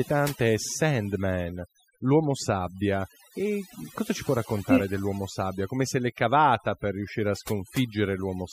inquietante, è Sandman, l'uomo sabbia. E cosa ci può raccontare sì. Mm. dell'uomo sabbia? Come se l'è cavata per riuscire a sconfiggere l'uomo